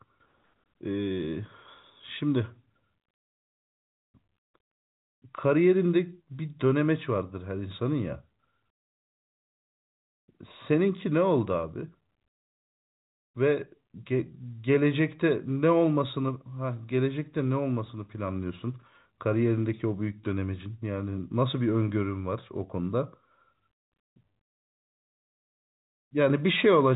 Ee, şimdi. Kariyerinde bir dönemeç vardır her insanın ya. Seninki ne oldu abi? Ve ge- gelecekte ne olmasını ha gelecekte ne olmasını planlıyorsun? Kariyerindeki o büyük dönemecin. Yani nasıl bir öngörün var o konuda? Yani bir şey olacak.